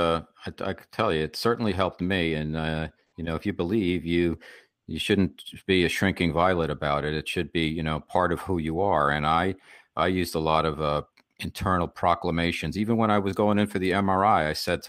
uh, I, I can tell you, it certainly helped me. And, uh, you know, if you believe you, you shouldn't be a shrinking violet about it. It should be, you know, part of who you are. And I, I used a lot of uh, internal proclamations. Even when I was going in for the MRI, I said to